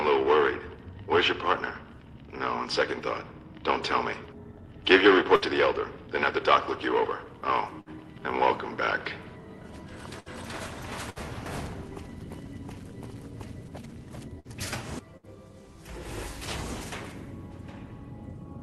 a little worried. Where's your partner? No, on second thought. Don't tell me. Give your report to the Elder, then have the doc look you over. Oh, and welcome back.